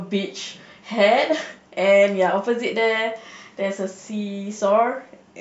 beach hat and ya opposite there there's a see saw